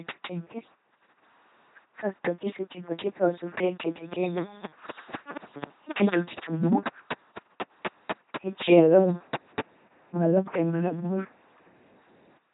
iketo tenge, kasto ka isetieko ikawo sufuria iketo e kendo, iketo kitungu ichielo malokre marabuor